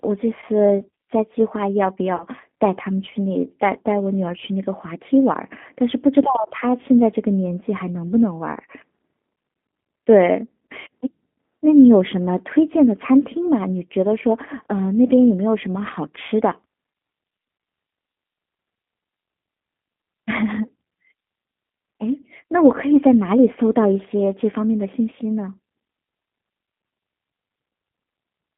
我这次在计划要不要带他们去那带带我女儿去那个滑梯玩儿但是不知道她现在这个年纪还能不能玩儿对，那你有什么推荐的餐厅吗？你觉得说，呃，那边有没有什么好吃的？哎，那我可以在哪里搜到一些这方面的信息呢？